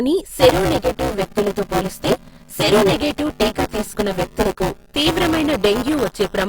seronegative వ్యక్తులతో పోలిస్తే seronegative టీకా తీసుకున్న వ్యక్తులకు తీవ్రమైన డెంగ్యూ వచ్చే